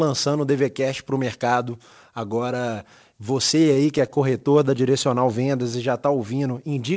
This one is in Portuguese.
lançando o DVCast para o mercado. Agora, você aí que é corretor da Direcional Vendas e já está ouvindo, indica